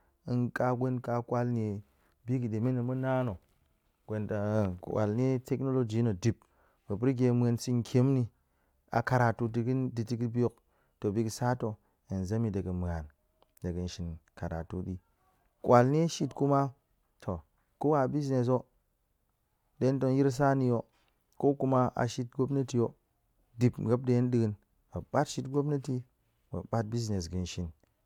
Nka kwal nie bi ga̱ɗe men tong ma̱ na na̱ gwon kwal nie technology na̱ dip map rige ma̱n sa̱ƙem ni a karatu ta̱-ti- da̱ta̱ga̱ bihok ta̱ biga̱ sata̱ hen zem hi de ga̱n ma̱a̱n de ga̱n shin de ga̱ shin karatu di kwal nie shit kuma, ko a business ho, ɗe tong yir sa̱na̱ hok, kuma a shit gwamneti hok dik ma̱p ɗe nɗiin, muep ɓat shin gwamneti muep ɓat business ga̱en shin